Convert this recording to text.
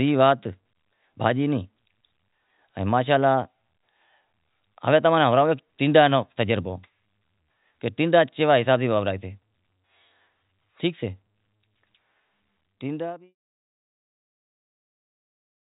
ری وات بھاجی نیں ماشا الا ہوے تماں ناں ہنڑانڑاں ٹینڈاں رو تجربو، کہ ٹینڈاں کیوا حساب سیں وونوراجسیں، ٹھیک سے، ٹینڈا بھی جام امیں تجربا کریا جام نقصان